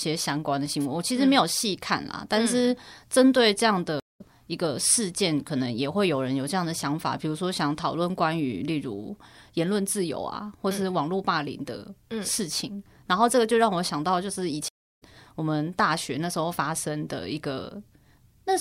些相关的新闻，我其实没有细看啦。但是针对这样的一个事件，可能也会有人有这样的想法，比如说想讨论关于例如言论自由啊，或是网络霸凌的事情。然后这个就让我想到，就是以前我们大学那时候发生的一个。那